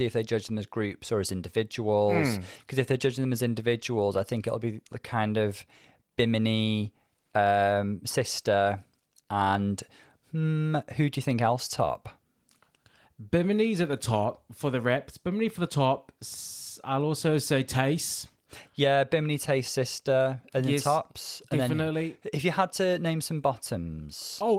see if they judge them as groups or as individuals. Because hmm. mm. if they're judging them as individuals, I think it'll be the kind of Bimini, um, Sister, and hmm, who do you think else top? Bimini's at the top for the reps. Bimini for the top. I'll also say Tayce yeah, Bimini Tayce Sister, and yes, the tops. definitely. Then, if you had to name some bottoms. Oh,